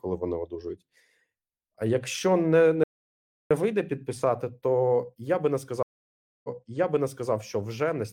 коли вони одужують. А якщо не не вийде підписати, то я би не сказав, що вже